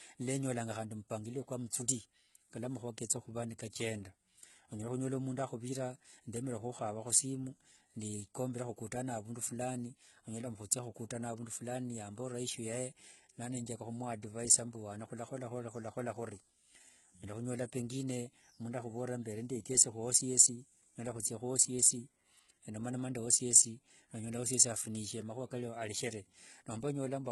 Lenyolanga handi mpangilio kwa mthuri ngalwa mahua kethohuva nikachenda. Onyala hunyola omundu ahuvira ndemere huhava husimu ndikombere hukutane avundu fulani, onyola nga hutsia hukutana avundu fulani nyamborera issue yae lano enjaka humuadvisa mbu ano hulahola huri hulahola huri nonyola pengine mundu ahuvorera mbere nde ikesi hu ocs lano hutsia hu ocs nomanoma nde ocs nonyola ocs afunishe mahua karyo areshere. Nomba onyola mbu